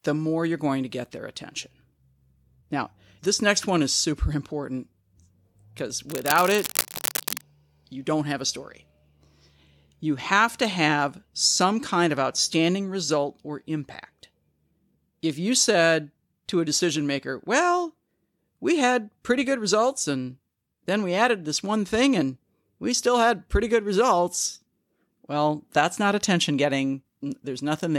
the more you're going to get their attention. Now, this next one is super important because without it, you don't have a story you have to have some kind of outstanding result or impact. If you said to a decision maker, well, we had pretty good results and then we added this one thing and we still had pretty good results. Well, that's not attention getting. There's nothing